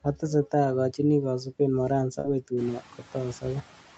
Atesetai akojini kasubet Morans akoi tun kotasabei.